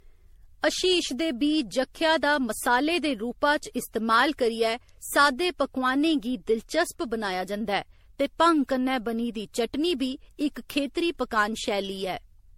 Hashish दे बीऽ जख्या दा मसाले दे रूपा च इस्तेमाल करियै सादे पकोआनें गी दिलचस्प बनाया जंदा ऐ, ते भंङ कन्नै बनी दी चटनी बी इक खेतरी पकान शैली ऐ।